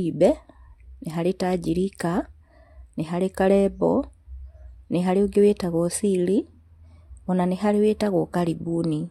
cimbe nĩ harĩ tanjirika nĩ harĩ karembo, nĩ harĩ ũngĩ wĩtagwo ciri, ona nĩ harĩ wĩtagwo karimbuni,